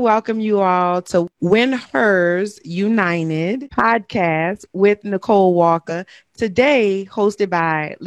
welcome you all to Win Hers United podcast with Nicole Walker, today hosted by